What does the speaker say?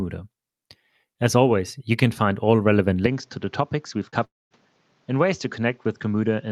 Kumuda. As always, you can find all relevant links to the topics we've covered and ways to connect with Kumuda in the show